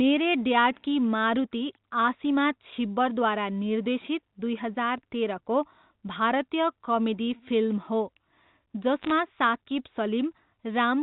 मेरे ड्याड की मारुती आसिमा छिब्बरद्वारा निर्देशित दुई हजार तेह्रको भारतीय कमेडी फिल्म हो, जसमा साकिब सलिम, राम